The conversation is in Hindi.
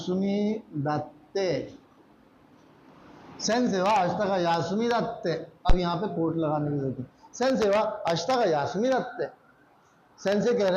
यासुमी दत्ते सेन सेवा अष्टा का यासुमी दत्ते अब यहाँ पे कोट लगाने की जरूरत है सेन सेवा अष्टा का यासुमी दत्ते सेंसे कह रहे